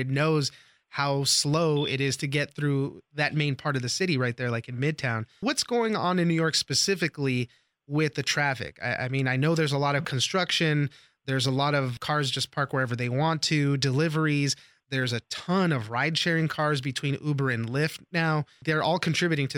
knows how slow it is to get through that main part of the city right there, like in Midtown. What's going on in New York specifically with the traffic? I, I mean, I know there's a lot of construction, there's a lot of cars just park wherever they want to, deliveries. There's a ton of ride sharing cars between Uber and Lyft now. They're all contributing to